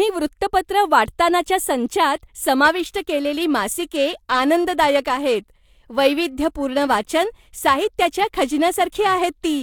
वृत्तपत्र वाटतानाच्या संचात समाविष्ट केलेली मासिके आनंददायक आहेत. वैविध्यपूर्ण वाचन साहित्याच्या खजिन्यासारखी आहेत ती.